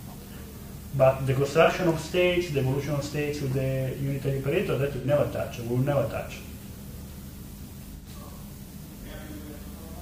But the construction of states, the evolution of states with the unitary operator, that never touch, we will never touch.